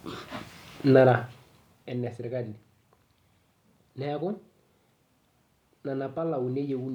nara ene sirkali. Neeku, nena pala uni eyieuni.